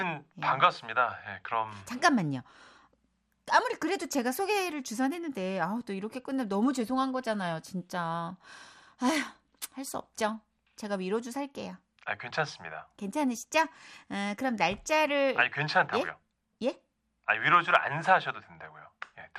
예. 반갑습니다. 예, 그럼 잠깐만요. 아무리 그래도 제가 소개를 주선했는데 아우 또 이렇게 끝내면 너무 죄송한 거잖아요, 진짜. 아휴, 할 수 없죠. 제가 위로주 살게요. 아, 괜찮습니다. 괜찮으시죠? 아, 그럼 날짜를 아니 괜찮다고요. 예? 예? 아, 위로주를 안 사셔도 된다고요. 예,